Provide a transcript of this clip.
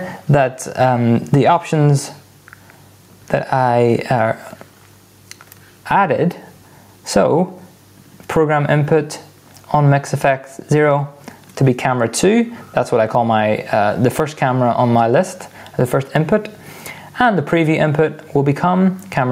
that um, the options that I uh, added, so program input on effect 0 to be camera 2, that's what I call my uh, the first camera on my list, the first input, and the preview input will become camera